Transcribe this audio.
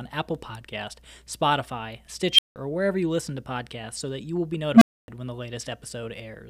on Apple Podcast, Spotify, Stitcher, or wherever you listen to podcasts so that you will be notified when the latest episode airs.